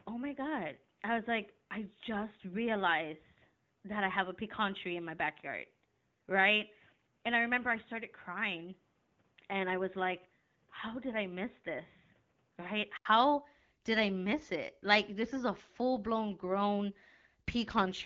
oh my God. I was like, I just realized that I have a pecan tree in my backyard, right? And I remember I started crying and I was like, how did I miss this? right? How did I miss it? Like this is a full blown grown pecan